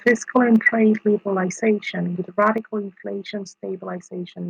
fiscal and trade liberalization with radical inflation stabilization